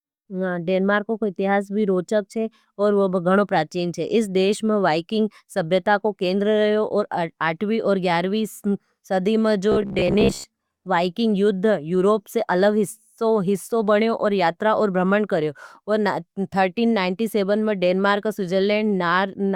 डेनमार्क को इतिहास भी रोचक छे और वो घणा प्राचीन छे। इस देश में वाईकिंग सभ्यता को केंद्र रहे और आठवी और ग्यारवी सदी में जो डेनिश वाईकिंग युद्ध यूरोप से अलग हिस्सो बने और यात्रा और ब्रह्मन करेओ। और तेहरे सौ सत्तानवे में डेनमार्क का स्वीजरलेंड